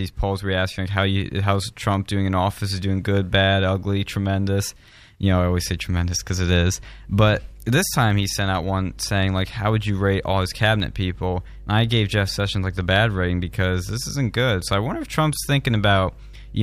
these polls where he asks you like how you how's Trump doing in office is doing good bad ugly tremendous you know I always say tremendous because it is but this time he sent out one saying like how would you rate all his cabinet people and i gave jeff sessions like the bad rating because this isn't good so i wonder if trump's thinking about you